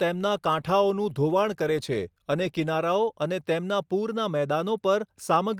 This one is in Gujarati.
તેમના કાંઠાઓનું ધોવાણ કરે છે અને કિનારાઓ અને તેમનાં પૂરના મેદાનો પર સામગ્રી